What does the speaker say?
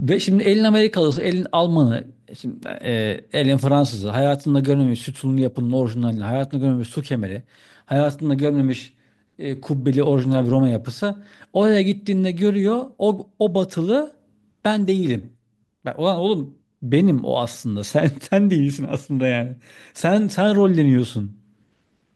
Ve şimdi elin Amerikalısı, elin Almanı, şimdi, e, elin Fransızı, hayatında görmemiş sütunlu yapının orijinalini, hayatında görmemiş su kemeri, hayatında görmemiş e, kubbeli orijinal bir Roma yapısı. Oraya gittiğinde görüyor, o, o batılı ben değilim. Ben, ulan oğlum benim o aslında, sen, sen değilsin aslında yani. Sen, sen rolleniyorsun.